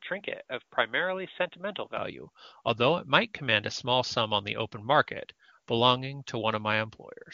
trinket of primarily sentimental value, although it might command a small sum on the open market, belonging to one of my employers.